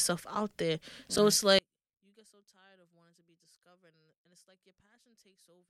themselves out there so it's like you get so tired of wanting to be discovered and, and it's like your passion takes over